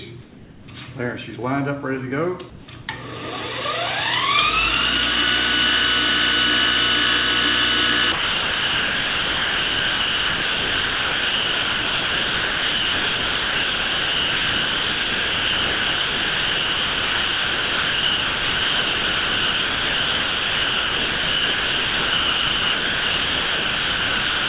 there, she's lined up, ready to go.